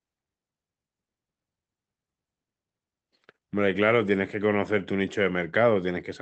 Hombre, claro, tienes que conocer tu nicho de mercado, tienes que